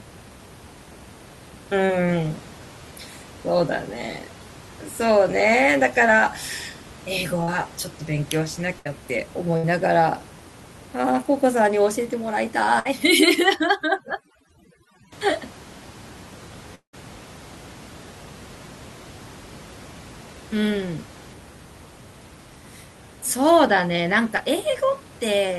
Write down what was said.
うん。そうだね。そうね。だから、英語はちょっと勉強しなきゃって思いながら、ああ、ココさんに教えてもらいたい。うん。そうだね。なんか英語って、